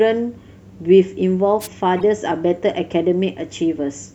with involved fathers are better academic achievers